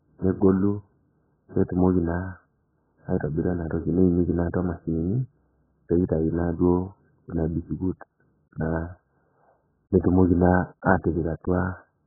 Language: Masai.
negolu peyie etumoki naa aitobira eena toki. Neimieki naa aatua imashinini peyie eitau naa kuuna bisikut nepiki